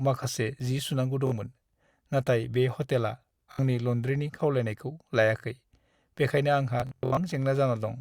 माखासे जि सुनांगौ दंमोन, नाथाय बे ह'टेला आंनि ल'न्ड्रिनि खावलायनायखौ लायाखै, बेखायनो आंहा गोबां जेंना जाना दं।